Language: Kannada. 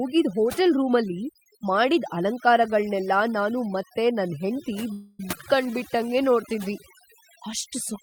ಹೋಗಿದ್ ಹೋಟೆಲ್ ರೂಮಲ್ಲಿ ಮಾಡಿದ್ದ್ ಅಲಂಕಾರಗಳ್ನೆಲ್ಲ ನಾನು ಮತ್ತೆ ನನ್‌ ಹೆಂಡ್ತಿ ಬಿಟ್‌ ಕಣ್‌ ಬಿಟ್ಟಂಗೇ ನೋಡ್ತಿದ್ವಿ, ಅಷ್ಟ್‌